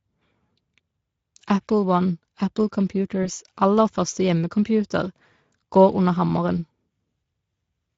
Apple 1, Apple Computers' aller første hjemmecomputer, går under hammeren.